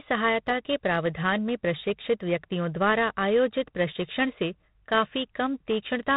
सहायता के प्रावधान में प्रशिक्षित व्यक्तियों द्वारा आयोजित प्रशिक्षण से काफी कम तीक्ष्णता